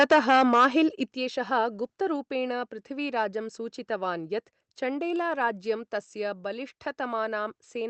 ततः माहिल् इत्येषः गुप्तरूपेण पृथ्वीराजं सूचितवान् यत् चण्डेलाराज्यं तस्य बलिष्ठतमानां